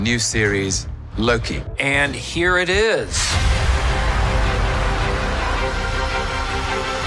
new series, Loki. And here it is.